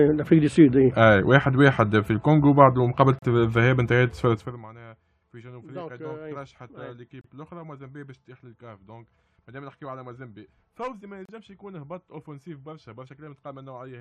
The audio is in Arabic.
اي افريقيا اي واحد واحد في الكونغو بعد مقابله الذهاب انتهت صفر صفر معناها في جنوب افريقيا دونك, إيه، ترشحت إيه. ليكيب الاخرى مازامبيه باش تطيح للكاف دونك مادام نحكيو على مازامبي فوزي ما ينجمش يكون هبط اوفنسيف برشا برشا كلام تقال من النوعيه